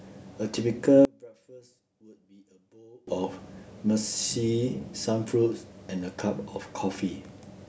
a typical breakfast would be a bowl of muesli some fruits and a cup of coffee